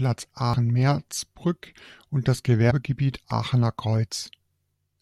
Aachen-Merzbrück und das Gewerbegebiet „Aachener Kreuz“.